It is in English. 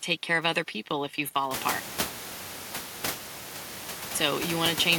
take care of other people if you fall apart. So, you want to change